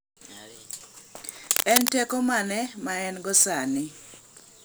En teko mane ma engo sani?